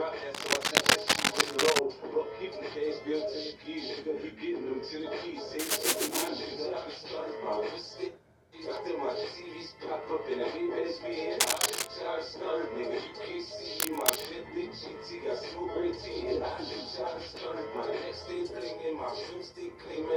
drop that, so I suggest you lay low. But keep the case built to the keys, nigga. You getting them to the keys. Save shit from me, nigga. I can start a problem. Just stick I feel my TV's pop nigga. You can't see My 50 GT got super T. And I do charge stutter. My next day blingin', my broomstick clean, man.